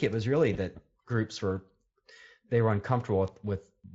it was really that groups were they were uncomfortable with, with